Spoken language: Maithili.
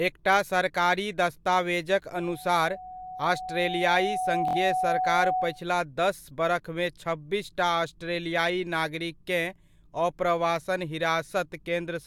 एकटा सरकारी दस्तावेजक अनुसार, ऑस्ट्रेलियाइ सङ्घीय सरकार पछिला दस बरखमे छब्बीसटा ऑस्ट्रेलियाइ नागरिककेँ अप्रवासन हिरासत